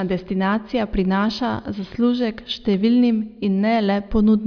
destinacija prinaša zaslužek številnim in ne le